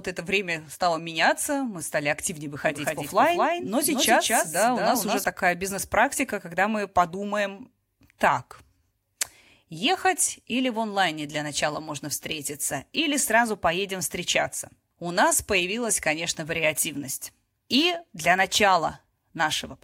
это время стало меняться, мы стали активнее выходить в офлайн, но сейчас, да, у нас уже такая бизнес-практика, когда мы подумаем так, ехать или в онлайне для начала можно встретиться, или сразу поедем встречаться. У нас появилась, конечно, вариативность. И для начала нашего